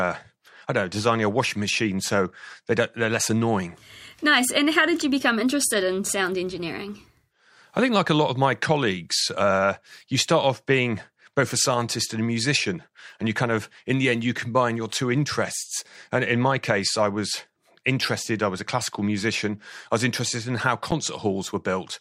uh, I don't know, designing a washing machine so they don't, they're less annoying. Nice. And how did you become interested in sound engineering? I think, like a lot of my colleagues, uh, you start off being both a scientist and a musician, and you kind of, in the end, you combine your two interests. And in my case, I was interested. I was a classical musician. I was interested in how concert halls were built.